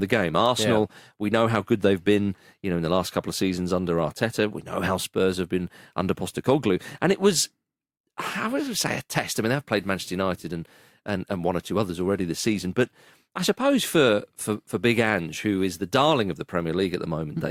the game. Arsenal, yeah. we know how good they've been, you know, in the last couple of seasons under Arteta. We know how Spurs have been under Postecoglou, and it was how would I say a test. I mean, they've played Manchester United and and, and one or two others already this season, but. I suppose for, for, for Big Ange, who is the darling of the Premier League at the moment, hmm.